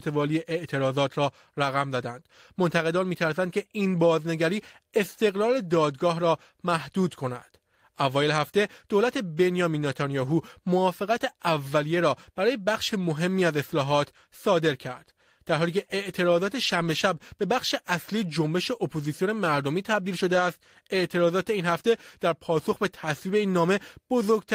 متوالی اعتراضات را رقم زدند منتقدان می‌ترسند که این بازنگری استقلال دادگاه را محدود کند. اوایل هفته دولت بنیامین نتانیاهو موافقت اولیه را برای بخش مهمی از اصلاحات صادر کرد. در حالی که اعتراضات شنبه شب به بخش اصلی جنبش اپوزیسیون مردمی تبدیل شده است اعتراضات این هفته در پاسخ به تصویب این نامه بزرگتر